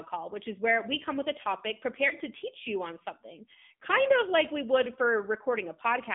call, which is where we come with a topic prepared to teach you on something, kind of like we would for recording a podcast,